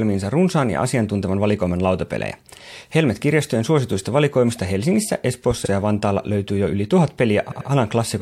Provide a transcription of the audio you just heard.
runsaan ja asiantuntevan valikoiman lautapelejä. Helmet-kirjastojen suosituista valikoimista Helsingissä, Espoossa ja Vantaalla löytyy jo yli tuhat peliä alan klassikoista